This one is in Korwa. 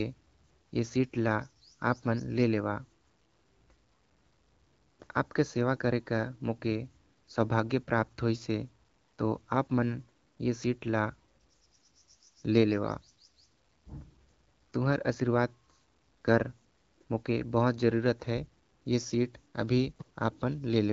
हवा आपके सेवा करे के मोके सौभाग्य प्राप्त होइस है। मोके तुमर आशीर्वाद के बहुत जरूरत हवे तुमन ऐ सीट ला